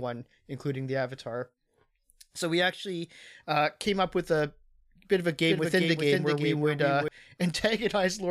anyone, including the Avatar. So we actually uh, came up with a bit of a game within the game where we would uh, antagonize